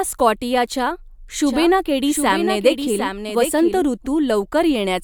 स्कॉटियाच्या शुबेनाकेडी सॅमने देखील वसंतऋतू लवकर येण्याचे